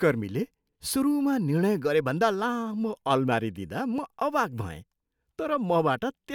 सिकर्मीले सुरुमा निर्णय गरेभन्दा लामो अलमारी दिँदा म अवाक भएँ, तर मबाट